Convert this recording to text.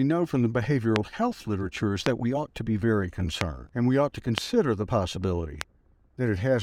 know from the behavioral health literature is that we ought to be very concerned and we ought to consider the possibility that it has